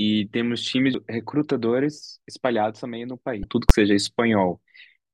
e temos times recrutadores espalhados também no país. tudo que seja espanhol